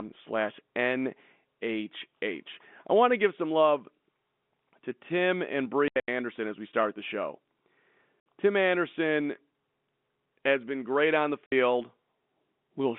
slash NHH. I want to give some love to Tim and Bria Anderson as we start the show. Tim Anderson has been great on the field. A little